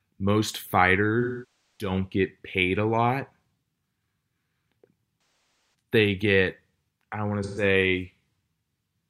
most fighters don't get paid a lot they get, I want to say,